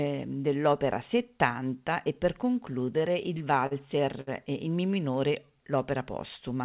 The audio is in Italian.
eh, dell'opera 70 e per concludere il valzer eh, in mi minore l'opera postuma.